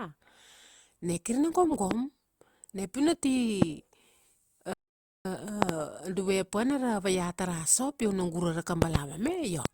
na kir na gomgom. Na piu na ti, aduve pa na ra vaia tara sop io una gura ra kabala mame, io a